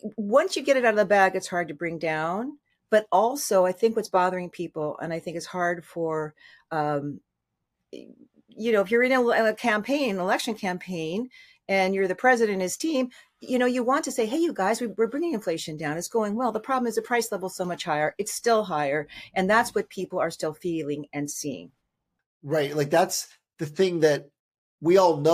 once you get it out of the bag, it's hard to bring down. But also, I think what's bothering people, and I think it's hard for um, you know, if you're in a, a campaign, election campaign, and you're the president and his team, you know, you want to say, hey, you guys, we, are bringing inflation down. It's going well. The problem is the price level so much higher. It's still higher. And that's what people are still feeling and seeing. Right. Like that's the thing that we all know